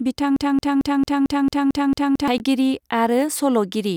बिथाङा मेथायगिरि आरो सल गिरि.